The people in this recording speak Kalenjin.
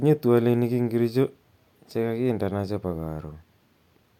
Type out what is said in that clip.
twolinik ingircho chekakindena chebo karon